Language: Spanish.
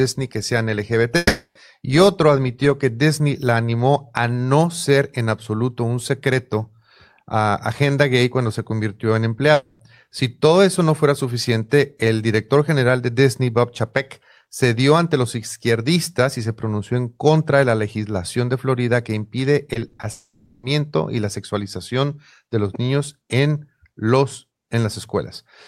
Disney que sean LGBT y otro admitió que Disney la animó a no ser en absoluto un secreto a agenda gay cuando se convirtió en empleada. Si todo eso no fuera suficiente, el director general de Disney, Bob Chapek, se dio ante los izquierdistas y se pronunció en contra de la legislación de Florida que impide el acicalamiento y la sexualización de los niños en, los, en las escuelas.